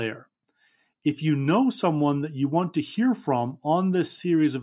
player. If you know someone that you want to hear from on this series of